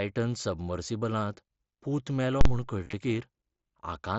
Titan सबमर्सिबलांत पूत मेलो म्हूण कळटकीर आकांत